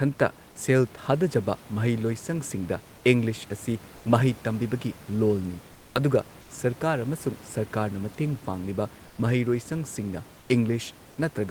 ꯃꯊꯟꯇ ꯁꯦꯜ ꯊꯥꯗꯖꯕ ꯃꯍꯩꯂꯣꯏꯁꯪꯁꯤꯡꯗ ꯏꯪꯂꯤꯁ ꯑꯁꯤ ꯃꯍꯩ ꯇꯝꯕꯤꯕꯒꯤ ꯂꯣꯜꯅꯤ, ꯑꯗꯨꯒ ꯁꯔꯀꯥꯔ ꯑꯃꯁꯨꯡ ꯁꯔꯀꯥꯔꯅ ꯃꯇꯦꯡ ꯄꯥꯡꯂꯤꯕ ꯃꯍꯩꯂꯣꯏꯁꯪꯁꯤꯡꯅ ꯏꯪꯂꯤꯁ ꯅꯠꯇ꯭ꯔꯒ